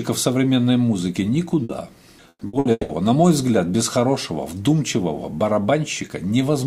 в современной музыке никуда. Более того, на мой взгляд, без хорошего, вдумчивого барабанщика невозможно